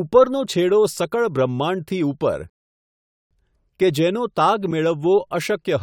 ઉપરનો છેડો સકળ બ્રહ્માંડથી ઉપર, કે જેનો તાગ મેળળવો અશક્ય